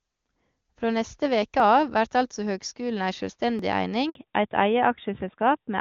Frå neste veke av vert altså høgskulen ei sjølvstendig eining, eit eige aksjeselskap med